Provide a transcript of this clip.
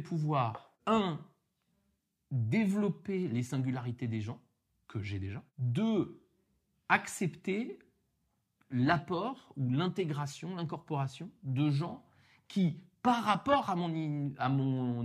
pouvoir, un, développer les singularités des gens, que j'ai déjà. de accepter l'apport ou l'intégration, l'incorporation de gens qui, par rapport à mon, à mon